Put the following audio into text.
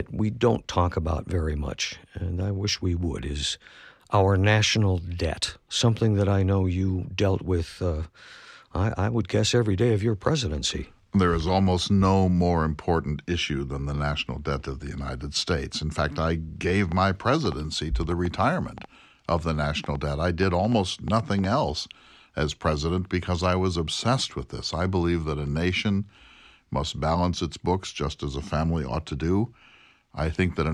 that we don't talk about very much, and I wish we would, is our national debt, something that I know you dealt with, uh, I, I would guess, every day of your presidency. There is almost no more important issue than the national debt of the United States. In fact, I gave my presidency to the retirement of the national debt. I did almost nothing else as president because I was obsessed with this. I believe that a nation must balance its books just as a family ought to do. I think that a